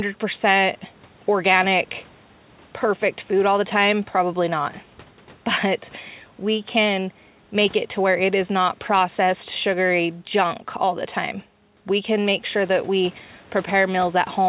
100% organic? perfect food all the time? Probably not. But we can make it to where it is not processed, sugary junk all the time. We can make sure that we prepare meals at home